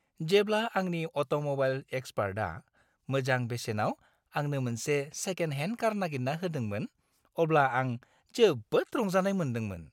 जेब्ला आंनि अट'म'बाइल एक्सपार्टआ मोजां बेसेनाव आंनो मोनसे सेकेन्ड हेन्ड कार नागिरना होदोंमोन अब्ला आं जोबोद रंजानाय मोनदोंमोन।